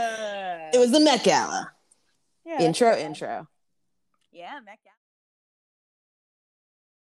Gala. It was the Met Gala. Yeah, intro, intro. Yeah, Met Gala this week. What?